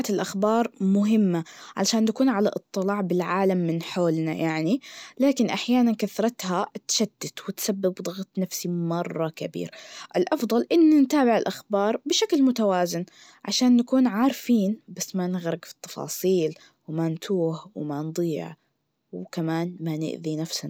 الأخبار مهمة, علشان نكون على إطلاع بالعالم من حولنا يعني, لكن أحياناً كثرتها تشتت وتسبب ضغط نفسي مرة كبير, الأفضل إنه نتابع الأخبار بشكل متوازن, عشان نكون عارفين بس ما نغرق في التفاصيل, وما نتوه وما نضيع, وكمان ما نأذي نفسنا.